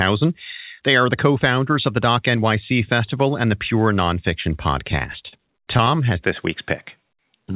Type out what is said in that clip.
Neihausen. They are the co founders of the Doc NYC Festival and the Pure Nonfiction Podcast. Tom has this week's pick. In